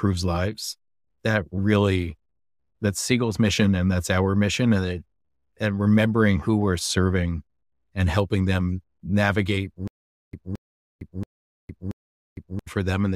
improves lives, that really that's Segal's mission and that's our mission and it, and remembering who we're serving and helping them navigate really for them and